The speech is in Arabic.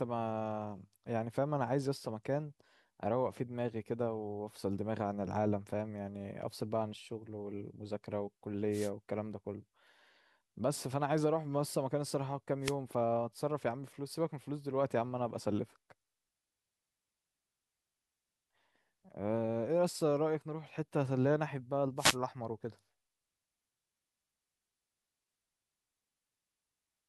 ما يعني فاهم انا عايز يا اسطى مكان اروق فيه دماغي كده وافصل دماغي عن العالم فاهم يعني افصل بقى عن الشغل والمذاكره والكليه والكلام ده كله بس فانا عايز اروح بس مكان الصراحه أقعد كام يوم فاتصرف يا عم فلوس سيبك من الفلوس دلوقتي يا عم انا ابقى اسلفك اه ايه بس رايك نروح الحته اللي هي ناحيه بقى البحر الاحمر وكده